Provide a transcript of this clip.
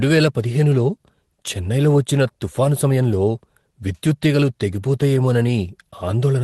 రెండువేల పదిహేనులో చెన్నైలో వచ్చిన తుఫాను సమయంలో విద్యుత్ తీగలు తెగిపోతాయేమోనని ఆందోళన